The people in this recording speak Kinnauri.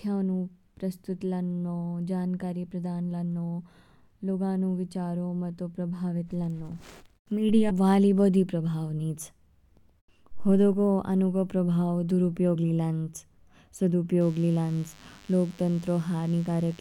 नु प्रस्तुत लान्नो, जानकारी प्रदान लान्नो, लोगा नु विचारों, मतो प्रभावित लान्नो। मीडिया वाली बोधि प्रभावि नीच, होदो गो आनु गो प्रभाव ओ दुरूपयोग ली लांच, सदुपयोग ली लांच। लोकतंत्रो हानिकारक